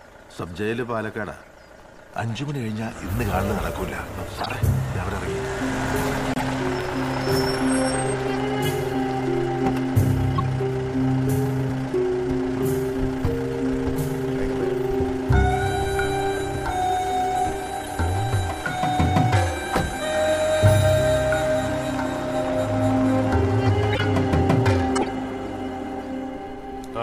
sub ജയില് പാലക്കാടാ അഞ്ചു മണി കഴിഞ്ഞാൽ ഇന്ന് കാണുന്ന നടക്കൂല സാറേ അവരറിയാം ആ